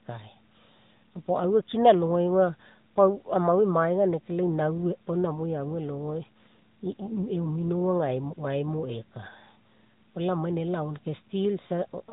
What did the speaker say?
ekae. Ga puo aufakina alogai aga, pau amau emae ganinagai kai lau inau pau namo eagu alogai e'u mino aga gae mo ekaa. Pau la mai inae laagu ganinagai kai still gaina